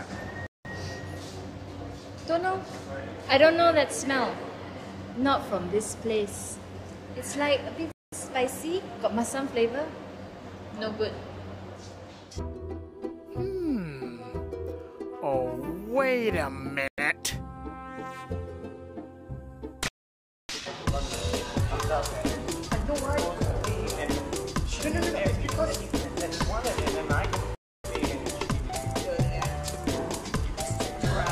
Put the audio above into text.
Don't know. I don't know that smell. Not from this place. It's like a bit spicy, got masam flavor. No good. Hmm. Oh, wait a minute. No, no, no.